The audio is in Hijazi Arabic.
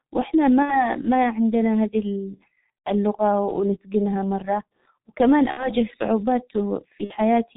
واحناما ما عندنا هذه اللغة ونتجنها مرة وكمان اواجه صعوبات في حياتي